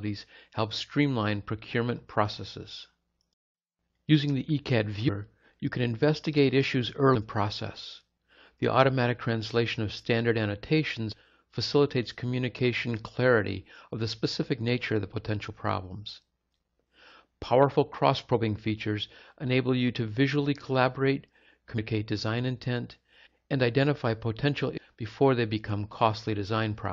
help streamline procurement processes. Using the ECAD Viewer, you can investigate issues early the process. The automatic translation of standard annotations facilitates communication clarity of the specific nature of the potential problems. Powerful cross probing features enable you to visually collaborate, communicate design intent, and identify potential before they become costly design